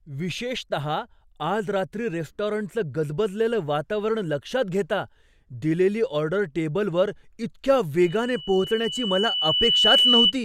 विशेषतः आज रात्री रेस्टॉरंटचं गजबजलेलं वातावरण लक्षात घेता, दिलेली ऑर्डर टेबलवर इतक्या वेगाने पोहोचण्याची मला अपेक्षाच नव्हती.